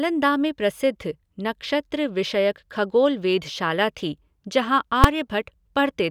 नालन्दा में प्रसिद्ध नक्षत्र विषयक खगोल वेधशाला थी जहां आर्यभट्ट पढ़ते